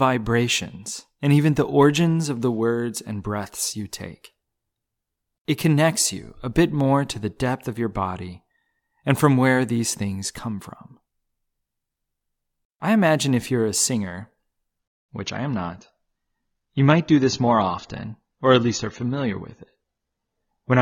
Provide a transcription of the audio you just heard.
vibrations and even the origins of the words and breaths you take. It connects you a bit more to the depth of your body and from where these things come from. I imagine if you're a singer, which I am not, you might do this more often, or at least are familiar with it. When